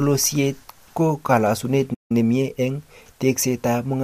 Tolosiet ko kolosunet ne mie eng teeksetab